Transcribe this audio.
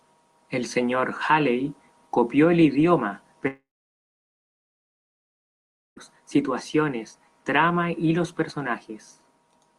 El Sr. Haley copió el idioma, hechos, situaciones, trama y los personajes.